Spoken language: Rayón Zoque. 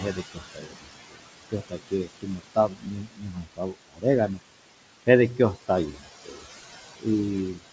jete kyojtayu este, kyojtakye' tumä ta'nä nyä nyäjmayajpapä oreganu, jete kyojtayu este yyyy